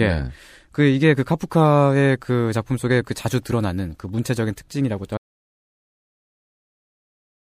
예. 네. 그 이게 그 카프카의 그 작품 속에 그 자주 드러나는 그 문체적인 특징이라고도 할